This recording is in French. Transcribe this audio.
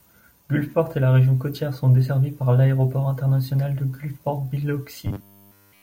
Gulfport et la région côtière sont desservis par l'aéroport international de Gulfport-Biloxi.